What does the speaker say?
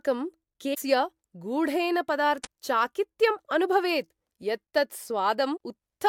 cake इत्यस्य गूढेन पदार्थेन चाकित्यं अनुभवेत्, यत् तत् स्वादम् उत्तमं